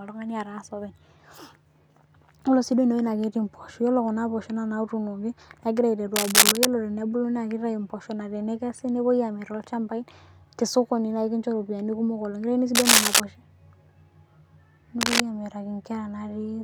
iltung'ani ataasa openy. Oree aii eneweji naa ketii mposho. Ore kuna poosho naa ijo noshi natuunoki egira aiteru abulu ore tenebulu na kitayu imposho naa tenekesi nepuo amir toolchambai te sokoni naa ikincho ropiani kumok oleng' . Nepuoi amiraki inkera akeyie